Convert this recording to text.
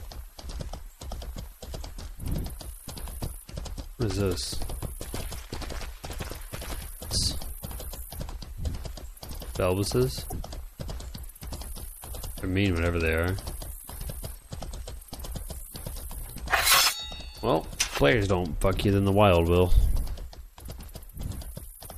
What is this? Belbus? Belbuses? I mean whatever they are. players don't fuck you, then the wild will.